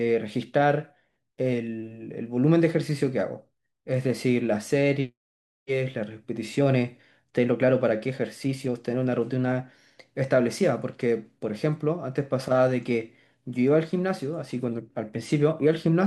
eh, registrar el, el volumen de ejercicio que hago. Es decir, las series, las repeticiones, tenerlo claro para qué ejercicios, tener una rutina establecida. Porque, por ejemplo, antes pasaba de que yo iba al gimnasio, así cuando al principio iba al gimnasio